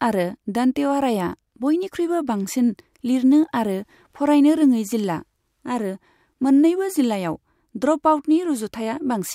आरो दन्तेवाड़ाया बयनिख्रुइबो बांसिन लिरनो आरो फरायनो रोङै जिल्ला आरो मोननैबो जिल्लायाव ड्र'पआउटनि रुजुथाया बांसिन।